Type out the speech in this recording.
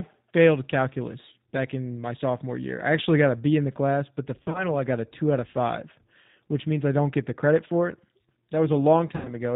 failed calculus back in my sophomore year. I actually got a B in the class, but the final I got a two out of five, which means I don't get the credit for it. That was a long time ago.